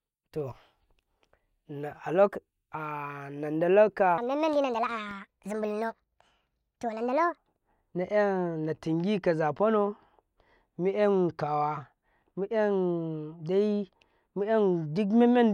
﻿to ah nan dalaka memmandi alokaci azum bulunnau to nan dalau ennatingi kaza fanau muen kawa muendi muen gida memmandi